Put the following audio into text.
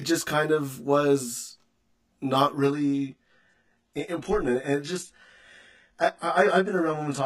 just kind of was not really important. And it just, I, I, have been around women's